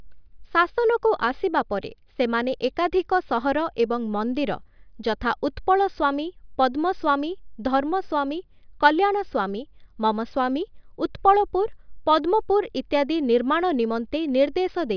ଶାସନକୁ ଆସିବା ପରେ ସେମାନେ ଏକାଧିକ ସହର ଏବଂ ମନ୍ଦିର, ଯଥା - ଉତ୍ପଳସ୍ଵାମୀ, ପଦ୍ମସ୍ଵାମୀ, ଧର୍ମସ୍ଵାମୀ, କଲ୍ୟାଣସ୍ଵାମୀ, ମମସ୍ଵାମୀ, ଉତ୍ପଳପୁର, ପଦ୍ମପୁର ଇତ୍ୟାଦି ନିର୍ମାଣ ନିମନ୍ତେ ନିର୍ଦ୍ଦେଶ